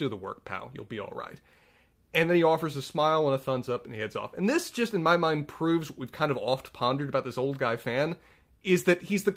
do the work, pal. You'll be all right." And then he offers a smile and a thumbs up, and he heads off. And this just, in my mind, proves what we've kind of oft pondered about this old guy fan is that he's the